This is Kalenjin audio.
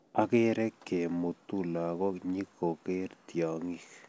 Ageree kemuutu lagook nyikogeer tyongik